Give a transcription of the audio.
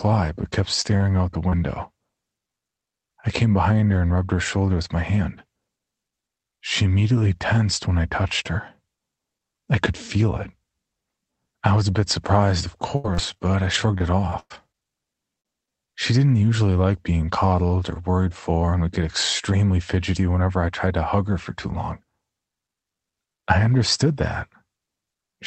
reply, but kept staring out the window. I came behind her and rubbed her shoulder with my hand. She immediately tensed when I touched her. I could feel it. I was a bit surprised, of course, but I shrugged it off. She didn't usually like being coddled or worried for and would get extremely fidgety whenever I tried to hug her for too long. I understood that.